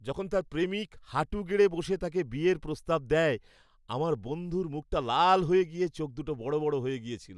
যখন তার প্রেমিক হাঁটু গেড়ে বসে তাকে বিয়ের প্রস্তাব দেয়, আমার বন্ধুর মুখটা লাল হয়ে গিয়ে চোখ দুটো বড় বড় হয়ে গেছিলো।